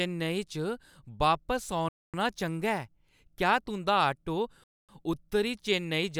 चेन्नई च बापस औना चंगा ऐ। क्या तुंʼदा ऑटो उत्तरी चेन्नई